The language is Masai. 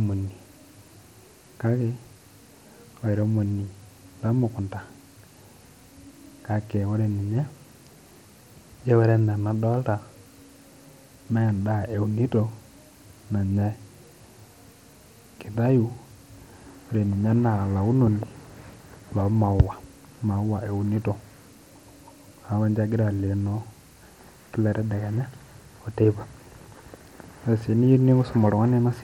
kake olairemoni lemukunta kake ore ninye ijo ore enaa enadolta mendaa eunito nanyae kitayu ore ninye naa olaunoni lomaua imaua eunito niaku ninche egira alenoo kila tedekenya oteipa ore sii eniyieu niisum oltung'ani ena